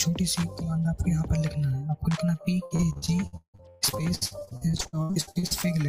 छोटी सी कमांड आपको यहाँ पर लिखना है आपको लिखना P K G space install space फिगलेट